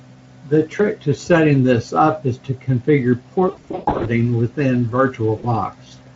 The trick to setting this up is to configure port forwarding within Virtual Box.